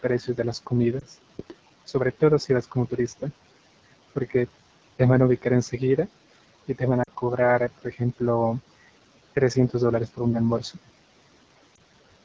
precios de las comidas, sobre todo si vas como turista, porque te van a ubicar enseguida y te van a cobrar, por ejemplo, trescientos dólares por un almuerzo.